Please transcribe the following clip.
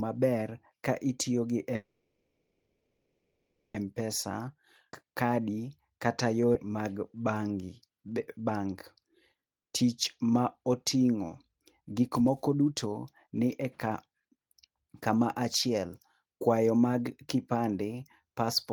maber ka itiyo gi m-pesa, kadi kata yore mag bangi bank . Tich ma oting'o. Gik moko duto ni eka kama achiel. Kwayo mag kipande, paspot,